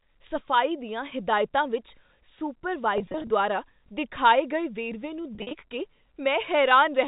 ਸਫ਼ਾਈ ਦੀਆਂ ਹਿਦਾਇਤਾਂ ਵਿੱਚ ਸੁਪਰਵਾਈਜ਼ਰ ਦੁਆਰਾ ਦਿਖਾਏ ਗਏ ਵੇਰਵੇ ਨੂੰ ਦੇਖ ਕੇ ਮੈਂ ਹੈਰਾਨ ਰਹਿ